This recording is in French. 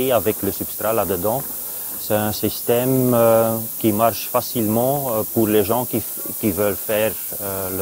avec le substrat là-dedans. C'est un système euh, qui marche facilement euh, pour les gens qui, qui veulent faire euh, le